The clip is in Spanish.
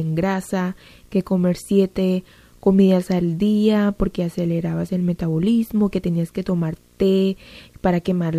en grasa, que comer siete comidas al día porque acelerabas el metabolismo, que tenías que tomar té para quemar